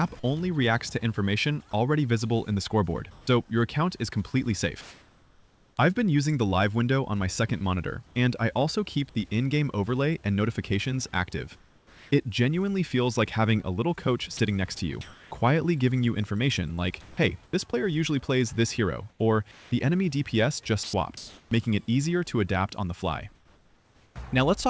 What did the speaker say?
only reacts to information already visible in the scoreboard, so your account is completely safe. I've been using the live window on my second monitor, and I also keep the in-game overlay and notifications active. It genuinely feels like having a little coach sitting next to you, quietly giving you information like, hey, this player usually plays this hero, or the enemy DPS just swapped, making it easier to adapt on the fly. Now let's